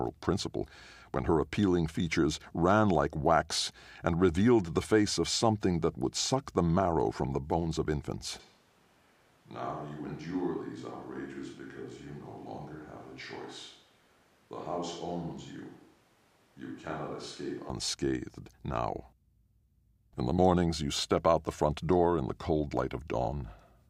principle when her appealing features ran like wax and revealed the face of something that would suck the marrow from the bones of infants. Now you endure these outrages because you no longer have a choice. The house owns you. You cannot escape unscathed now. In the mornings, you step out the front door in the cold light of dawn,